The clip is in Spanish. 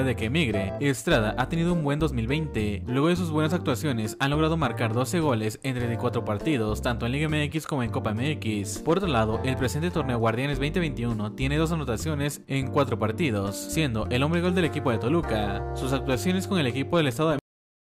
de que emigre. Estrada ha tenido un buen 2020. Luego de sus buenas actuaciones, han logrado marcar 12 goles en 34 partidos, tanto en Liga MX como en Copa MX. Por otro lado, el presente torneo Guardianes 2021 tiene dos anotaciones en 4 partidos, siendo el hombre gol del equipo de Toluca. Sus actuaciones relaciones con el equipo del Estado de